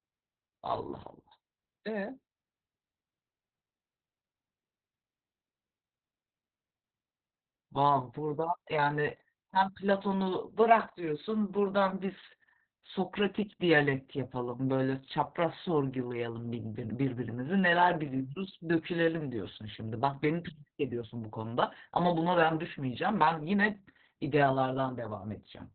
Allah Allah. E? Vav burada yani sen Platon'u bırak diyorsun. Buradan biz Sokratik diyalekt yapalım. Böyle çapraz sorgulayalım bir- birbirimizi. Neler biliyoruz dökülelim diyorsun şimdi. Bak beni takip ediyorsun bu konuda. Ama buna ben düşmeyeceğim. Ben yine idealardan devam edeceğim.